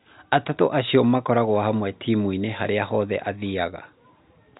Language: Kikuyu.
Atatũ acio makoragwo hamwe timũ-inĩ harĩa hothe aathiaga